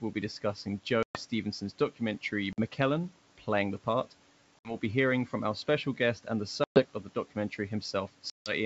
we'll be discussing Joe Stephenson's documentary, McKellen Playing the Part, and be hearing from our special guest and the subject of the documentary himself, Sir Ian